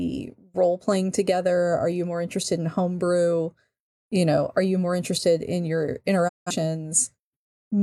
the role playing together? Are you more interested in homebrew? You know, are you more interested in your interactions?